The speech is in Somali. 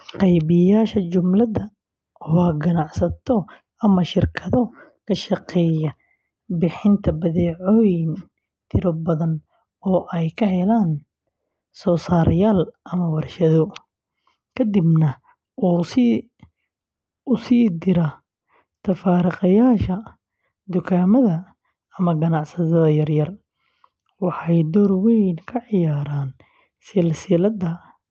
Qeybiyeyaasha jumlada waa ganacsato ama shirkado ka shaqeeya bixinta badeecooyin tiro badan oo ay ka helaan soosaarayaal ama warshado, kadibna u sii dira tafaariiqleyaasha, dukaamada, ama ganacsatada yar yar. Waxay door weyn ka ciyaaraan silsiladda